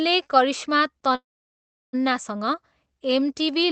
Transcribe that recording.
करिश्मा तन्नासँग एमटिभी